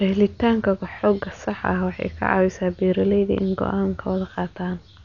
Helitaanka xog sax ah waxay ka caawisaa beeralayda inay go'aano qaataan.